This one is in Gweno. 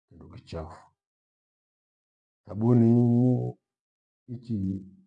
kindu kichafu. Thabuniii ichinitumiwa